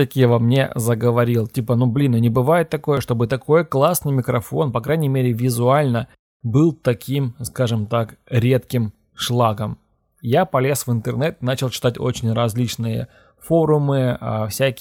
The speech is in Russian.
все-таки во мне заговорил. Типа, ну блин, ну не бывает такое, чтобы такой классный микрофон, по крайней мере визуально, был таким, скажем так, редким шлагом. Я полез в интернет, начал читать очень различные форумы, а, всякие,